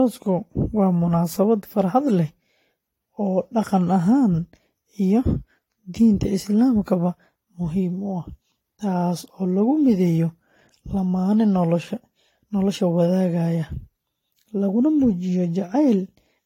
aroosku waa munaasabad farxad leh oo dhaqan ahaan iyo diinta Islaamka ba muhiim u ah, taas oo lagu mideeyo lamaane nolosha wadaagaya, laguna muujiyo jacayl,